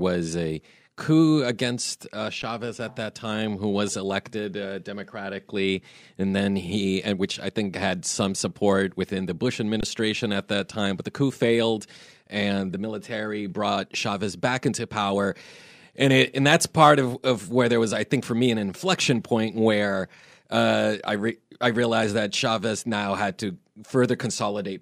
was a coup against uh, Chavez at that time, who was elected uh, democratically, and then he, which I think had some support within the Bush administration at that time, but the coup failed and the military brought Chavez back into power. And it and that's part of, of where there was, I think, for me, an inflection point where uh, I re- I realized that Chavez now had to further consolidate